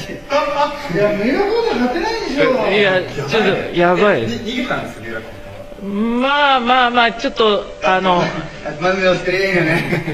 や三浦勝てないでしょいやちょっとやばい逃げたんです三浦ータ。まあまあまあちょっとあの